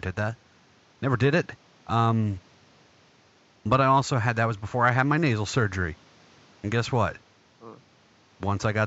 did that. Never did it. Um, but I also had that was before I had my nasal surgery. And guess what? Hmm. Once I got